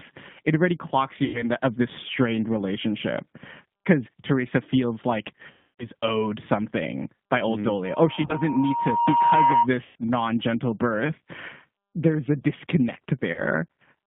it already clocks you in of this strained relationship. Because Teresa feels like owed something by old mm. Dolio, or oh, she doesn't need to because of this non gentle birth. There's a disconnect there,